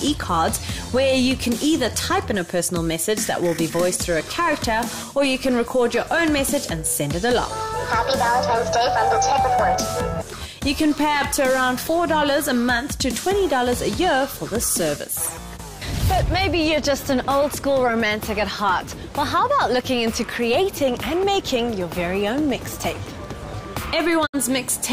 e cards, where you can either type in a personal message that will be voiced through a character, or you can record your own message and send it along. Happy Valentine's Day from the Tech Report. You can pay up to around $4 a month to $20 a year for this service. But maybe you're just an old school romantic at heart. Well, how about looking into creating and making your very own mixtape? Everyone's Mixtape